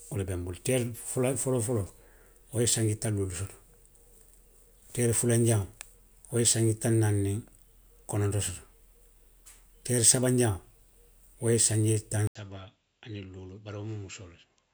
Wo le be nbulu. Teeri fu, toloo foloo wo ye sanji taŋ luuluu soto. Teeri fulanjaŋo, wo ye sanji taŋ naani niŋ kononto soto. Teeri sabanjaŋo wo ye sanji taŋ saba aniŋ luulu bari wo mu musoo le ti.